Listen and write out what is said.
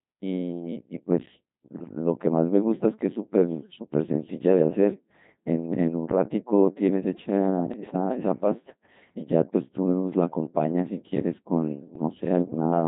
y, y pues lo que más me gusta es que es súper, súper sencilla de hacer. En, en un ratico tienes hecha esa, esa pasta y ya pues tú la acompañas si quieres con, no sé, alguna...